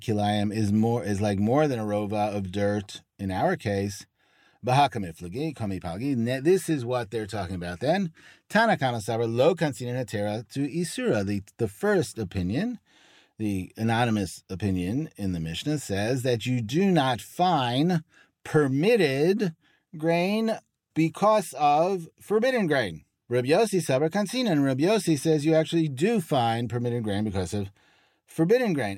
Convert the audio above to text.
kilayim is more is like more than a rova of dirt in our case, this is what they're talking about then. Tanakana Sabra lo kansina Hatera to Isura. The, the first opinion, the anonymous opinion in the Mishnah, says that you do not fine permitted grain because of forbidden grain. Rabbi Yossi Sabra Kansina, and Rabbi Yossi says you actually do find permitted grain because of forbidden grain.